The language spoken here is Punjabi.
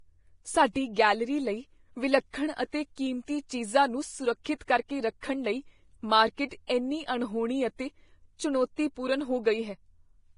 ਸਾਡੀ ਗੈਲਰੀ ਲਈ ਵਿਲੱਖਣ ਅਤੇ ਕੀਮਤੀ ਚੀਜ਼ਾਂ ਨੂੰ ਸੁਰੱਖਿਅਤ ਕਰਕੇ ਰੱਖਣ ਲਈ ਮਾਰਕੀਟ ਇੰਨੀ ਅਣਹੋਣੀ ਅਤੇ ਚੁਣੌਤੀਪੂਰਨ ਹੋ ਗਈ ਹੈ।